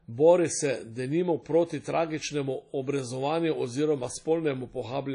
Bori se, denimo, proti tragičnemu obrezovanju oziroma spolnemu pohabljanju